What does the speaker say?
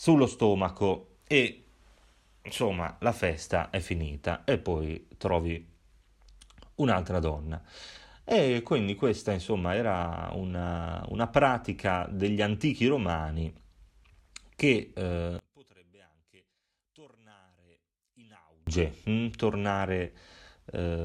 sullo stomaco e insomma la festa è finita e poi trovi un'altra donna. E quindi questa insomma era una, una pratica degli antichi romani che eh, potrebbe anche tornare in auge, hm? tornare